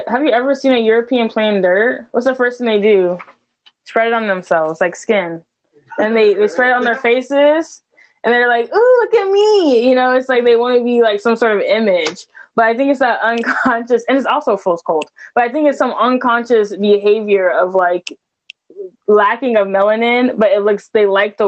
have you ever seen a European playing dirt? What's the first thing they do? spread it on themselves like skin, and they they spread it on their faces, and they're like, "Ooh, look at me!" You know, it's like they want to be like some sort of image. But I think it's that unconscious, and it's also false cold. But I think it's some unconscious behavior of like lacking of melanin, but it looks they like the